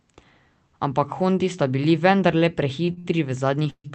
Ampak hondi sta bili vendarle prehitri v zadnjih